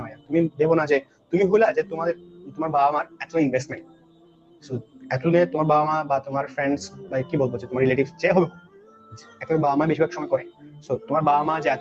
নেওয়া যায় তুমি দেবো না যে তুমি হলা যে তোমাদের তোমার বাবা মার এত ইনভেস্টমেন্ট সো এতদিনে তোমার বাবা মা বা তোমার ফ্রেন্ডস বা কি বলবো যে তোমার রিলেটিভস যে হবে এখন বাবা মা বেশিরভাগ সময় করে সো তোমার বাবা মা যে এত